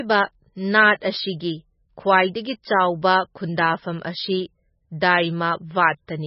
ꯅꯥꯠ ꯑꯁꯤꯒꯤ ꯈ꯭ꯋꯥꯏꯗꯒꯤ ꯆꯥꯎꯕ ꯈꯨꯟꯗꯥꯐꯝ ꯑꯁꯤ ꯗꯥꯏꯃꯕꯥꯗꯇꯅꯤ꯫